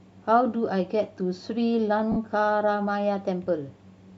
how do I get to Sri Lankaramaya Temple